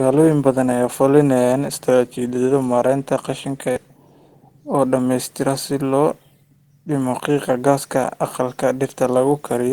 Magaalooyin badan ayaa fulinaya istaraatiijiyado maaraynta qashinka oo dhamaystiran si loo dhimo qiiqa gaaska aqalka dhirta lagu koriyo